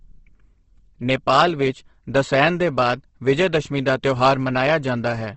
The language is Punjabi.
ਨੇਪਾਲ ਵਿੱਚ ਦਸਹਿਨ ਦੇ ਬਾਅਦ ਵਿਜੈਦਸ਼ਮੀ ਦਾ ਤਿਉਹਾਰ ਮਨਾਇਆ ਜਾਂਦਾ ਹੈ।